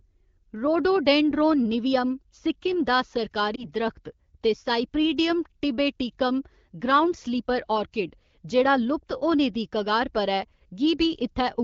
rhododendron niveum, Sikkim दा सरकारी दरख्त, ते cypripedium tibeticum, ground slipper orchid, जेह्‌‌ड़ा लुप्त होने दी कगार पर ऐ, गी बी इत्थै